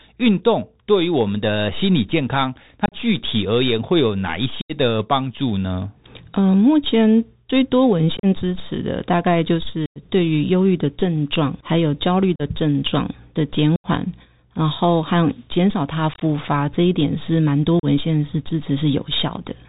运动对于我们的心理健康，它具体而言会有哪一些的帮助呢？嗯，目前最多文献支持的，大概就是对于忧郁的症状，还有焦虑的症状的减缓。然后还有减少它复发，这一点是蛮多文献是支持是有效的。